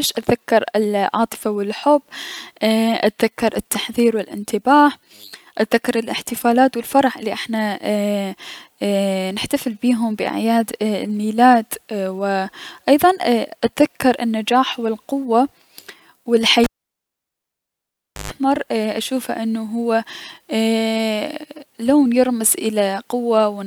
اشوفه اتذكر العاطفة و الحب، اي- اتذكر التحذير و الأنتباه، اتذكلر الأحتفالات و الفرح الي احنا ايي- نحتفل بيهم بأعياد الميلاد و ايضا اتذكر النجاح و القوة و الحيوية الأحمر ايي- اشوفه انو هو ايي- لون يرمز للقوة و